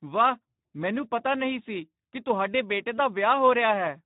ਵਾਹ! ਮੈਨੂੰ ਪਤਾ ਨਹੀਂ ਸੀ ਕਿ ਤੁਹਾਡੇ ਬੇਟੇ ਦਾ ਵਿਆਹ ਹੋ ਰਿਹਾ ਹੈ!